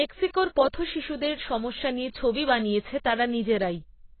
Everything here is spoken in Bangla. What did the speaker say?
মেক্সিকোর পথশিশুদের সমস্যা নিয়ে ছবি বানিয়েছে তারা নিজেরাই